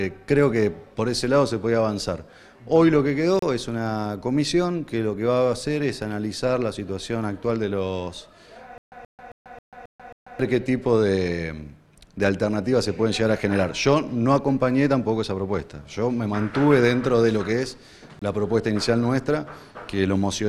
eh, creo que por ese lado se puede avanzar. Hoy lo que quedó es una comisión que lo que va a hacer es analizar la situación actual de los, ver qué tipo de de alternativas se pueden llegar a generar. Yo no acompañé tampoco esa propuesta. Yo me mantuve dentro de lo que es la propuesta inicial nuestra, que lo mocioné